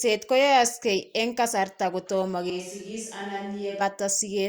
Engset koyaakse eng' kasarta kotomo kesikis anan yee baata siget.